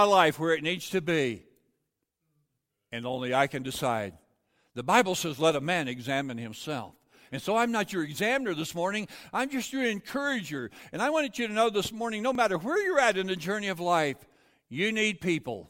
life where it needs to be. And only I can decide. The Bible says, let a man examine himself. And so I'm not your examiner this morning. I'm just your encourager. And I wanted you to know this morning no matter where you're at in the journey of life, you need people,